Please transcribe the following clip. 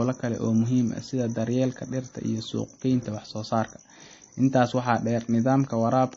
kale oo muhiim ah sida daryeelka dhirta iyo suuqgeynta wax soo saarka. Intaa waxaa dheer, nidaamka waraabka